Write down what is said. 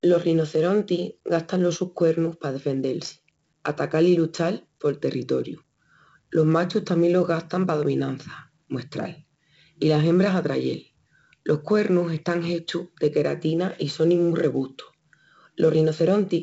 Los rinocerontis gastan los sus cuernus pa defendel-si, atacal i luchal pol territoriu. Los machus tamién los gastan pa dominança muestral i las hembras atrayel. Los cuernus están hechus de queratina i sonin mu rebustus. Los rinocerontis